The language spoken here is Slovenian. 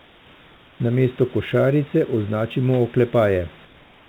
Namesto košarice označimo oklepaje.